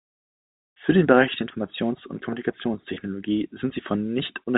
Für den Bereich der Informations- und Kommunikationstechnologie sind sie von nicht